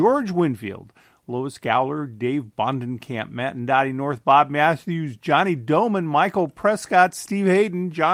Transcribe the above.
George Winfield, Lois Gowler, Dave Bondenkamp, Matt and Dottie North, Bob Matthews, Johnny Doman, Michael Prescott, Steve Hayden, John